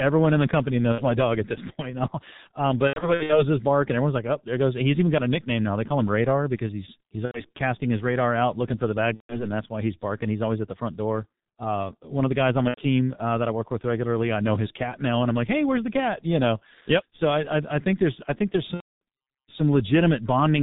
everyone in the company knows my dog at this point. um, but everybody knows his bark, and everyone's like, "Oh, there goes." He's even got a nickname now. They call him Radar because he's he's casting his radar out, looking for the bad and that's why he's barking. He's always at the front door. Uh, one of the guys on my team uh, that I work with regularly, I know his cat now, and I'm like, "Hey, where's the cat?" You know. Yep. So I, I, I think there's I think there's some legitimate bonding